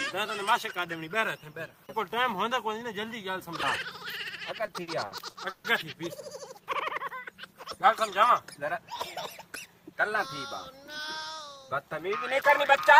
time जल्दी गल समझा थी थी बदतमीजी नहीं करनी बच्चा